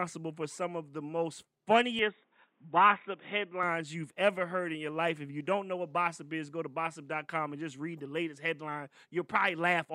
for some of the most funniest Bossip headlines you've ever heard in your life. If you don't know what Bossip is, go to Bossip.com and just read the latest headline. You'll probably laugh